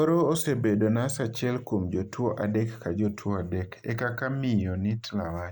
Koro osebedo nas achiel kuom jotuwo adek ka jotuwo adek,'' e kaka Miyo Nittla